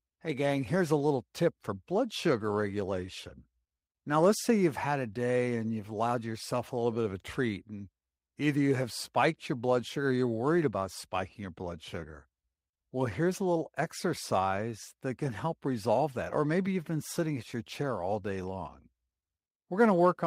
Hey, gang, here's a little tip for blood sugar regulation. Now, let's say you've had a day and you've allowed yourself a little bit of a treat, and either you have spiked your blood sugar or you're worried about spiking your blood sugar. Well, here's a little exercise that can help resolve that. Or maybe you've been sitting at your chair all day long. We're going to work